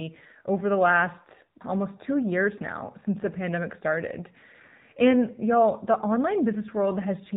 over the last almost two years now since the pandemic started. And y'all, the online business world has